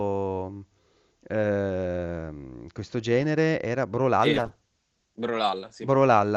eh, questo genere. Era Brolalla. Brolalla, sì. Brolalla,